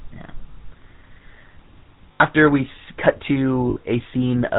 yeah. After we cut to a scene